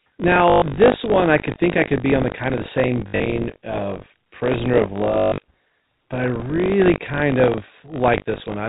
Now, this one I could think I could be on the kind of the same vein of Prisoner of Love, but I really kind of like this one. I've